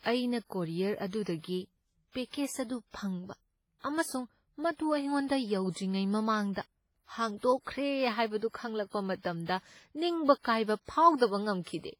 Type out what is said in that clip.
ꯑꯩꯅ ꯀꯣꯔꯤꯌꯔ ꯑꯗꯨꯗꯒꯤ ꯄꯦꯀꯦꯠ ꯑꯗꯨ ꯐꯪꯕ ꯑꯃꯁꯨꯡ ꯃꯗꯨ ꯑꯩꯉꯣꯟꯗ ꯌꯧꯗ꯭ꯔꯤꯉꯩ ꯃꯃꯥꯡꯗ ꯍꯥꯡꯗꯣꯛꯈ꯭ꯔꯦ ꯍꯥꯏꯕꯗꯨ ꯈꯪꯂꯛꯄ ꯃꯇꯝꯗ ꯅꯤꯡꯕ ꯀꯥꯏꯕ ꯐꯥꯎꯗꯕ ꯉꯝꯈꯤꯗꯦ꯫